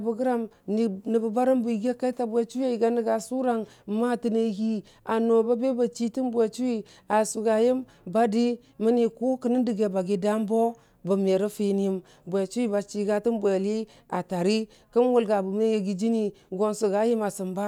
nəbə gəram ni, nəbbə barəm bə yəga kaita bwejʊwiyʊ ka yəya nəng sʊrun nomatəne hi a no babə bə chii tən bechʊwi a sʊya yəm badi məni kʊ kənəng dəgi a bagi dambo bə merə finiyəm bwechʊwi ba chəga tən bweli a tari kən wʊlga bəməne yagi jəni go sʊgayəm a səmba,